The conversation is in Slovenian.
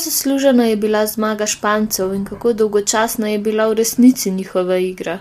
zaslužena je bila zmaga Špancev in kako dolgočasna je bila v resnici njihova igra?